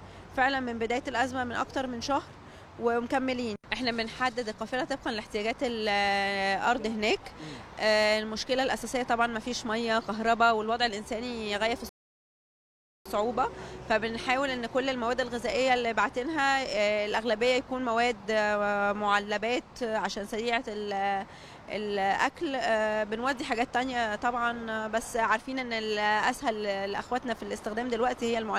فعلا من بدايه الازمه من اكتر من شهر ومكملين احنا بنحدد القافله طبقا لاحتياجات الارض هناك آه، المشكله الاساسيه طبعا ما فيش ميه كهرباء والوضع الانساني غايه في الصعوبه فبنحاول ان كل المواد الغذائيه اللي باعتينها آه، الاغلبيه يكون مواد آه، معلبات عشان سريعه الاكل بنودي حاجات تانية طبعا بس عارفين ان الاسهل لاخواتنا في الاستخدام دلوقتي هي